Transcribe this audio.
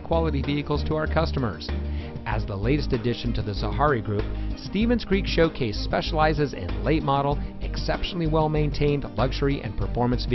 quality vehicles to our customers. As the latest addition to the Zaheri Group, Stevens Creek Showcase specializes in late model exceptionally well maintained luxury and performance